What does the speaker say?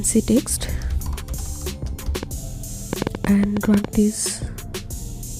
text and drag this